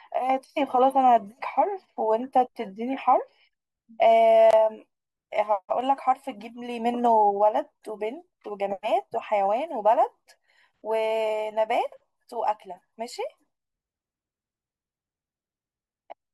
آه طيب خلاص انا هديك حرف وانت تديني حرف آه هقول لك حرف تجيب لي منه ولد وبنت وجماد وحيوان وبلد ونبات واكلة ماشي